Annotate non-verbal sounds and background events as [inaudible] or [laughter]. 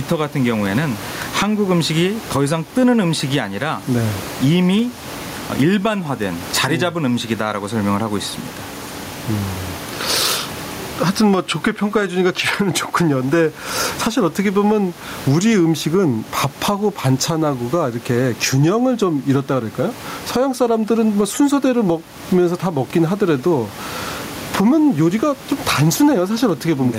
이터 같은 경우에는 한국 음식이 더 이상 뜨는 음식이 아니라 네. 이미 일반화된 자리 음. 잡은 음. 식이다라고 설명을 하고 있습니다. 음. 하여튼 뭐 좋게 평가해 주니까 기분은 [laughs] 좋군요. 근데 사실 어떻게 보면 우리 음식은 밥하고 반찬하고가 이렇게 균형을 좀 잃었다 그럴까요? 서양 사람들은 뭐 순서대로 먹으면서 다 먹긴 하더라도 보면 요리가 좀 단순해요. 사실 어떻게 보면 네.